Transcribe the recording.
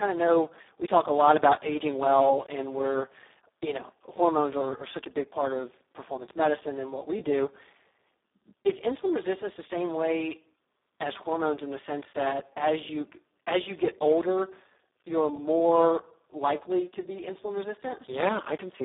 kind of know we talk a lot about aging well, and we're you know hormones are, are such a big part of performance medicine and what we do. Is insulin resistance the same way as hormones in the sense that as you as you get older, you're more likely to be insulin resistant? Yeah, I can see